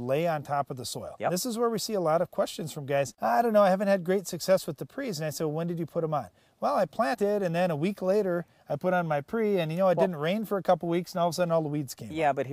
lay on top of the soil. Yep. This is where we see a lot of questions from guys. I don't know. I haven't had great success with the prees. And I said, well, when did you put them on? Well, I planted and then a week later I put on my pre and you know, it well, didn't rain for a couple weeks and all of a sudden all the weeds came Yeah, up. but